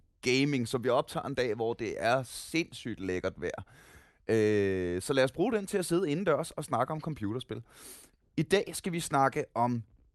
gaming, som vi optager en dag, hvor det er sindssygt lækkert vejr. Øh, så lad os bruge den til at sidde indendørs og snakke om computerspil. I dag skal vi snakke om